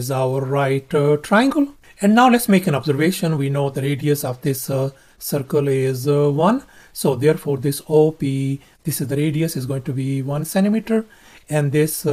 our right uh, triangle. And now let's make an observation. We know the radius of this uh, circle is uh, 1. So therefore this OP, this is the radius is going to be 1 centimeter and this